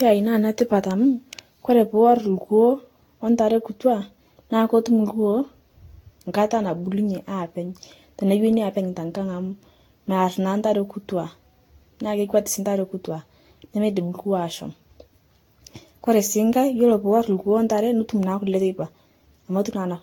siai naa netipat amu Kore puwor lkuo ontaree kutua naa kotum lkuo nkata nabulunyee apeny teneweni apeny tankang amuu mear naa ntaree kutua naa kekwet sii ntaree kutua nemeidim lkuobashom kore sii ng'ai kore piwor lkuo ontaree nitum naa kulee teipaa amu etuu naa enak